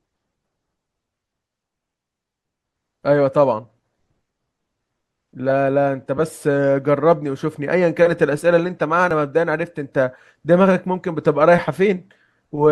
ايوه طبعا لا لا انت بس جربني وشوفني ايا كانت الاسئلة اللي انت معاها انا مبدئيا عرفت انت دماغك ممكن بتبقى رايحة فين